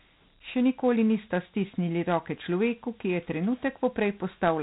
Še nikoli nista stisnili roke človeku, ki je trenutek poprej postal